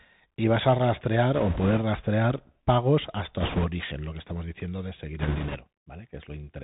Y vas a rastrear o poder rastrear pagos hasta su origen, lo que estamos diciendo de seguir el dinero, ¿vale? Que es lo